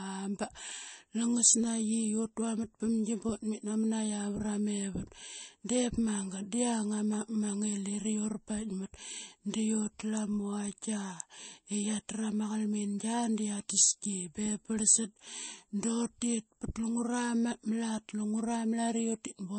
dutnut namanaqia vra mevat. Diip magat da yiang ama ngilit i ura paikamt de utlu ama vaitkia i qaitrama qalmingia da qia taski bev parlsat dutit pat lungra ma lat. Lungra ma lat i utit ba